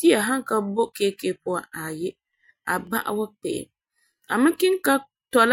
san ka boi keekee puan aayi a ba'a wa kpe'em, a mi kiŋɛ ta tɔ la